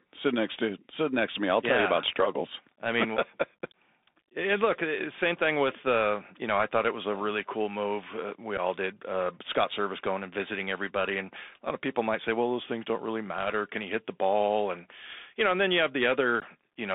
sit next to sit next to me. I'll yeah. tell you about struggles. I mean And look, uh, same thing with uh, you know. I thought it was a really cool move. Uh, we all did. Uh, Scott Servais going and visiting everybody, and a lot of people might say, "Well, those things don't really matter. Can he hit the ball?" And you know, and then you have the other, you know,